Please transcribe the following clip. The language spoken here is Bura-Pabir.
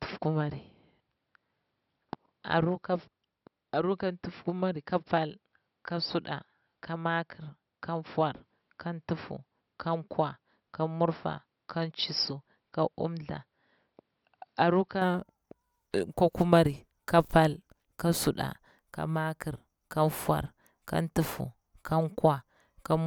tufkumari, aru ka aru fa tufkumari ka pal, ka suɗa, ka makir, kan fwar, kan dufu, kan kwa, ka murfa, kan chisu ka umtha, aru ka kwakumari, ka pal, ka suɗa, ka makir, kan fwar, kan tufu, kan kwa, ka